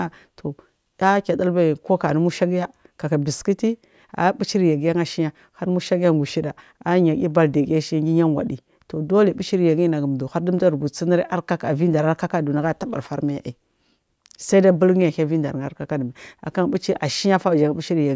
aa lakedilbay kock anumush a kaka biscuti a buchir yagiya shiya harmusha giya angusheɗa ya ibathday giya shiya ya wadtu dule buciryagiyi nagun duu hardiya lubutun ira kakdu negtabai fer mai ai sai dai bulgi in aliya burden hay kak kadu mai akan fuci ashiyafa jan bucir yagiyi